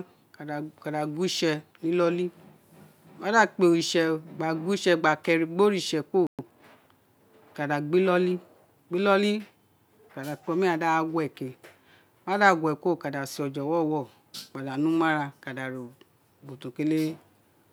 ene ka da guo itse ni inoli ene ma guo itse gba ko erin gbe oritse kuro a laa da gba inoli gba inoli a ka da kpé oma ghan gin di aghan wa gue ghan ma da gue kuro a ka da sé oje owawe gba da numara gba ré ubo ti o kélé